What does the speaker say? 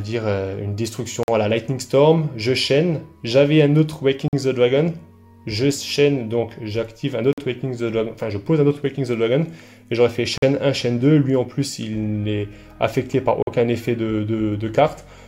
dire, euh, une destruction à la Lightning Storm, je chaîne. J'avais un autre Waking the Dragon. Je chaîne, donc j'active un autre Waking the Dragon. Enfin, je pose un autre Waking the Dragon. Et j'aurais fait chaîne 1, chaîne 2. Lui, en plus, il n'est affecté par aucun effet de, de carte.